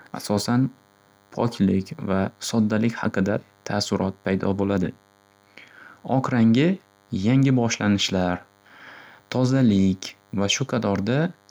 asosan, poklik va soddalik haqida ta'ssurot paydo bo'ladi. Oq rangi yangi boshlanishlar, tozalik va shu qatorda